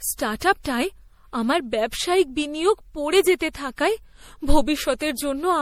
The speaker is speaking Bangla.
স্টার্টআপটায় আমার ব্যবসায়িক বিনিয়োগ পড়ে যেতে থাকায় ভবিষ্যতের জন্য